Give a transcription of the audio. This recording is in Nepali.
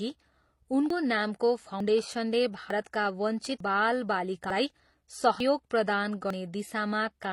उनको नामको फाउन्डेसनले भारतका वञ्चित बालबालिकालाई सहयोग प्रदान गर्ने दिशामा